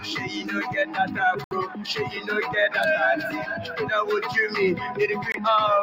She you don't get data, ah, bro. She you don't get